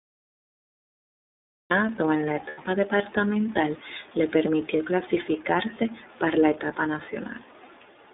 campeonato en la Etapa Departamental le permitió clasificarse par la Etapa Nacional.